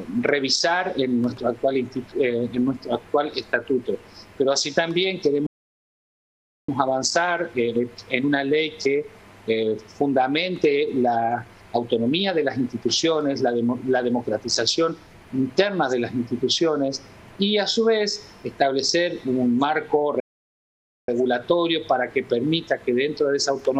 revisar en nuestro, actual, en nuestro actual estatuto. Pero así también queremos avanzar en una ley que fundamente la autonomía de las instituciones, la, la democratización interna de las instituciones y a su vez establecer un marco regulatorio para que permita que dentro de esa